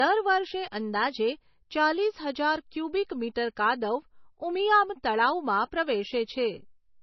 દર વર્ષે અંદાજે ચાલીસ હજાર ક્યુબિક મીટર કાદવ ઉમિયામ તળાવમાં પ્રવેશે છે.